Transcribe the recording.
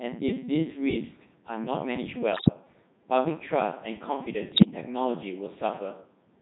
and if these risk are not managed well public trust and confidence in technology will suffer